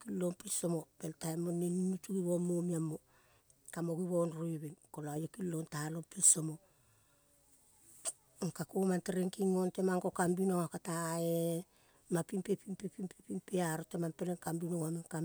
kilong pilso pel taim mone ning nutu givong momiang mo kamo givong rueveng kola io kilong talong pilso mo. kako mang tereng kingong temang ko kambinoga katae ma pimpe, pimpe, pimpe, pimpea oro temang peleng kambinoga meng